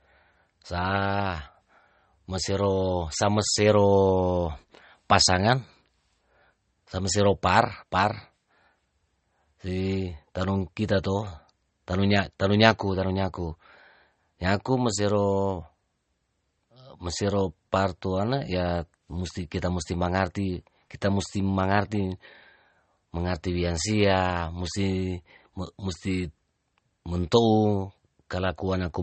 Sa mosero samesero pasangan samasero par, par hee tanong kitato tanongnya' tanong nyaku, tanong nyaku. nyaku mesero mosero par toane ya musti kita musti mangarti kita musti mangarti mangarti dian sia musti, mu musti mentou kalakuan